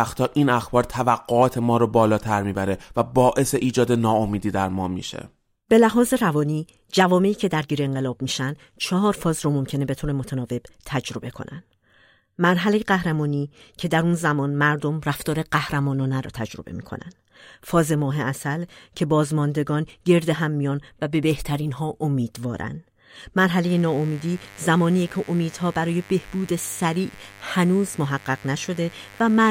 وقتا این اخبار توقعات ما رو بالاتر میبره و باعث ایجاد ناامیدی در ما میشه به لحاظ روانی جوامعی که درگیر انقلاب میشن چهار فاز رو ممکنه به متناوب تجربه کنن مرحله قهرمانی که در اون زمان مردم رفتار قهرمانانه را تجربه میکنن فاز ماه اصل که بازماندگان گرد هم میان و به بهترین ها امیدوارن مرحله ناامیدی زمانی که امیدها برای بهبود سریع هنوز محقق نشده و معلوم